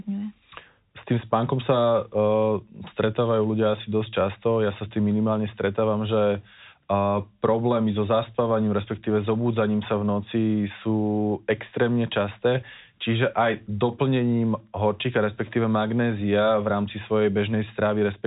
ovplyvňuje. S tým spánkom sa uh, stretávajú ľudia asi dosť často. Ja sa s tým minimálne stretávam, že a problémy so zaspávaním, respektíve zobúdzaním sa v noci sú extrémne časté, čiže aj doplnením horčíka, respektíve magnézia v rámci svojej bežnej strávy,